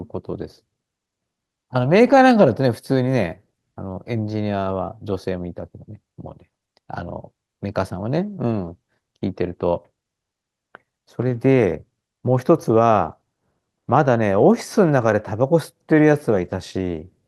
ことです。あのメーカーなんかだとね、普通にね、あのエンジニアは女性もいたけどね、もうね、あのメーカーさんはね、うん、聞いてると。それで、もう一つは、まだね、オフィスの中でタバコ吸ってるやつはいたし、